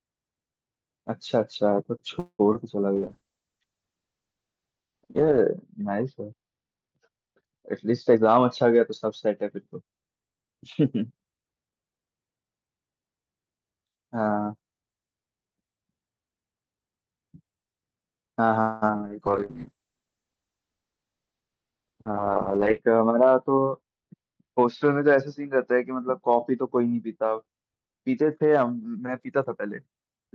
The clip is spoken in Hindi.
अच्छा अच्छा तो छोड़ के चला गया ये नाइस है एटलीस्ट एग्जाम अच्छा गया तो सब सेट है फिर तो हाँ हाँ हाँ मेरे कॉलेज में हाँ लाइक हमारा तो हॉस्टल में तो ऐसा सीन रहता है कि मतलब कॉफी तो कोई नहीं पीता पीते थे हम मैं पीता था पहले